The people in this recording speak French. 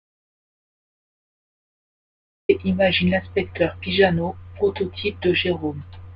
imagine l’inspecteur Pijannot, prototype de Jérôme.